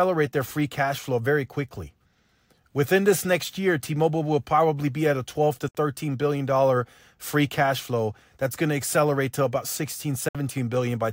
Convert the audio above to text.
accelerate their free cash flow very quickly. Within this next year, T-Mobile will probably be at a 12 to 13 billion dollar free cash flow. That's going to accelerate to about 16, 17 billion by